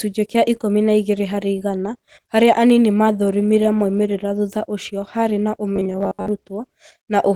gĩcunjĩ kĩa ikũmi na ĩgĩrĩ harĩ igana, harĩa anini mathurĩmire moimĩrĩra thutha ũcĩo harĩ ũmenyo wa arũtwo na